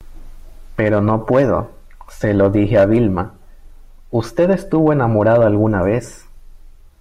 pero no puedo. se lo dije a Vilma .¿ usted estuvo enamorado alguna vez?